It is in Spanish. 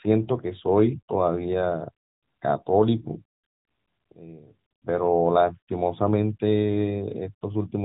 siento que soy todavía católico, eh, pero lastimosamente estos últimos